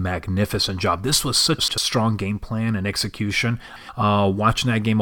magnificent job. This was such a strong game plan and execution. Uh, watching that game